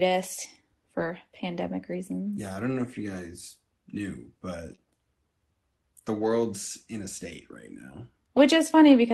hiatus for pandemic reasons. Yeah, I don't know if you guys knew, but the world's in a state right now. Which is funny because